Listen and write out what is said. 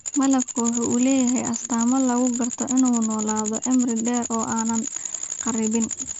Malabku waxa uu leeyahay astaamo lagu garto in uu noolaado cimri dheer oo aan kharribin.